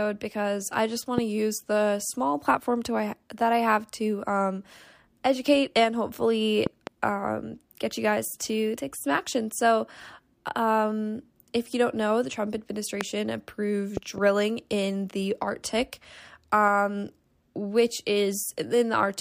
because I just want to use the small platform to I, that I have to um, educate and hopefully um, get you guys to take some action. So, um, if you don't know, the Trump administration approved drilling in the Arctic, um, which is in the Arctic